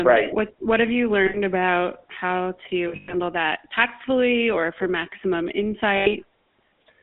right. What What have you learned about how to handle that tactfully or for maximum insight?